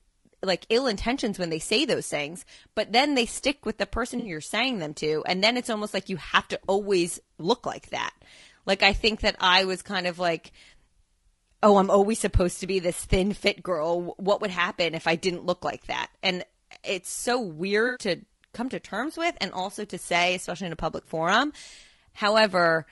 like ill intentions when they say those things, but then they stick with the person you're saying them to. And then it's almost like you have to always look like that. Like, I think that I was kind of like, oh, I'm always supposed to be this thin, fit girl. What would happen if I didn't look like that? And it's so weird to come to terms with and also to say, especially in a public forum. However,